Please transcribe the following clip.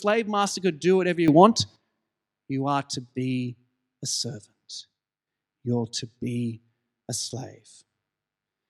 slave master could do whatever you want, you are to be a servant. You're to be a slave.